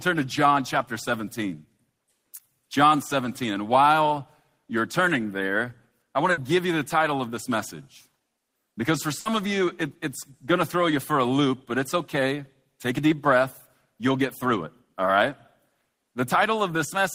turn to John chapter 17. John 17. And while you're turning there, I want to give you the title of this message. Because for some of you, it, it's going to throw you for a loop, but it's okay. Take a deep breath, you'll get through it, all right? The title of this message